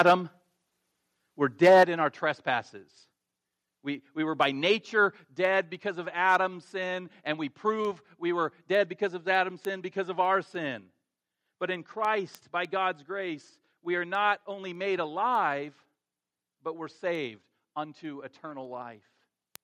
Adam, were dead in our trespasses. We, we were by nature dead because of Adam's sin, and we prove we were dead because of Adam's sin because of our sin. But in Christ, by God's grace, we are not only made alive, but we're saved unto eternal life.